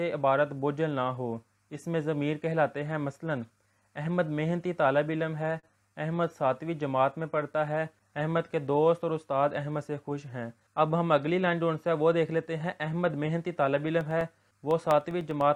से इबारत बोझल ना हो इसमें ज़मीर कहलाते हैं मसलन अहमद मेहनती तालब इलम है अहमद सातवीं जमात में पढ़ता है अहमद के दोस्त और उस्ताद अहमद से खुश हैं अब हम अगली लाइन जो उनसे वो देख लेते हैं अहमद मेहनती तालब इलम है वो सातवीं जमात